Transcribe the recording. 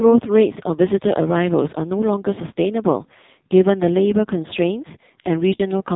growth rates of visitor arrivals are no longer sustainable given the labour constraints and regional